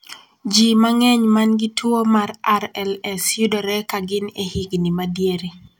Ji mang�eny ma nigi tuo mar RLS yudore ka gin e higni ma diere.